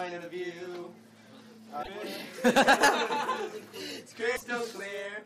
of view. it's crystal clear,